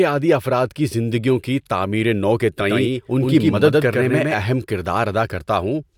عادی افراد کی زندگیوں کی تعمیر نو کے تئیں ان کی مدد کرنے میں اہم کردار ادا کرتا ہوں